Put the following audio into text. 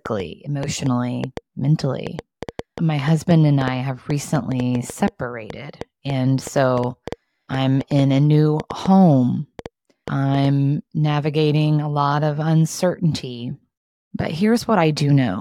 physically, emotionally, mentally. My husband and I have recently separated. And so I'm in a new home. I'm navigating a lot of uncertainty. But here's what I do know